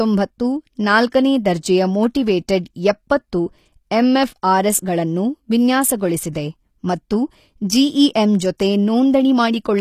ಹತೊಂಬತ್ತು ನಾಲ್ಕನೇ ದರ್ಜೆಯ ಮೋಟಿವೇಟೆಡ್ ಎಪ್ಪತ್ತು ಎಂಎಫ್ಆರ್ ಎಸ್ ಗಳನ್ನು ವಿನ್ಯಾಸಗೊಳಿಸಿದೆ ಮತ್ತು ಜಿಇಎಂ ಜೊತೆ ನೋಂದಣಿ